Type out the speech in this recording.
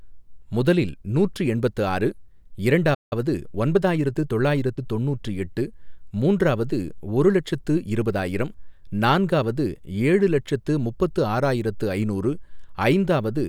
முதலில் நூற்று எண்பத்து ஆறு, இரண்டாவது ஒன்பதாயிரத்து தொள்ளாயிரத்து தொண்ணூற்று எட்டு, மூன்றாவது ஒரு லட்சத்து இருபதாயிரம், நான்காவது ஏழு லட்சத்து முப்பத்து ஆறாயிரத்து ஐநூறு, ஐந்தாவது